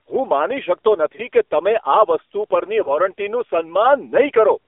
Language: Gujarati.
હું માની શકતો નથી કે તમે આ વસ્તુ પરની વોરંટીનું સન્માન નહીં કરો.